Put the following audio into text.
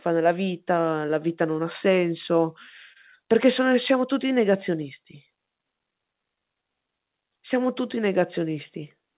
fa nella vita, la vita non ha senso, perché sono, siamo tutti negazionisti. Siamo tutti negazionisti.